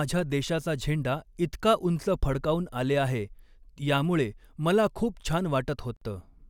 माझ्य़ा देशाचा झेंडा इतका उंच फडकावून आले आहे, यामुळे मला खूप छान वाटत होतं.